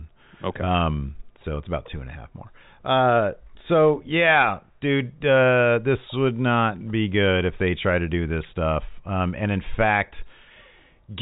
okay um so it's about two and a half more. Uh, so yeah, dude, uh, this would not be good if they try to do this stuff. Um, and in fact,